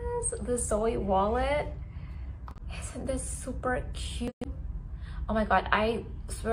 the Zoe wallet. Isn't this super cute? Oh my God, I swear